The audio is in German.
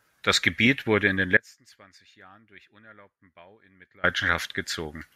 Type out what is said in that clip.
Das Gebiet wurde in den Mitleidenschaft gezogen.